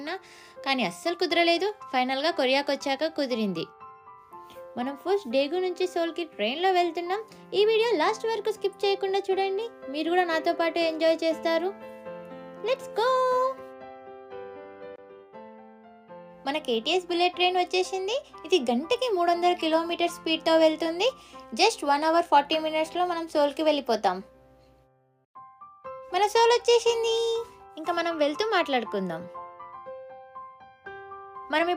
కానీ అస్సలు కుదరలేదు ఫైనల్గా కొరియాకి వచ్చాక కుదిరింది మనం ఫస్ట్ డేగు నుంచి సోల్కి ట్రైన్లో వెళ్తున్నాం ఈ వీడియో లాస్ట్ వరకు స్కిప్ చేయకుండా చూడండి మీరు కూడా నాతో పాటు ఎంజాయ్ చేస్తారు లెట్స్ గో మన కేటీఎస్ బుల్లెట్ ట్రైన్ వచ్చేసింది ఇది గంటకి మూడు వందల కిలోమీటర్ స్పీడ్తో వెళ్తుంది జస్ట్ వన్ అవర్ ఫార్టీ మినిట్స్లో మనం సోల్కి వెళ్ళిపోతాం మన సోల్ వచ్చేసింది ఇంకా మనం వెళ్తూ మాట్లాడుకుందాం మనం